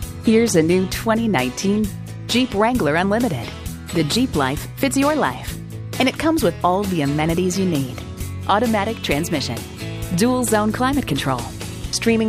Here's a new 2019 Jeep Wrangler Unlimited. The Jeep life fits your life, and it comes with all the amenities you need. Automatic transmission, dual zone climate control, streaming